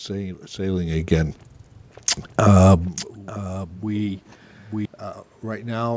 sail- sailing again. Um, we uh, right now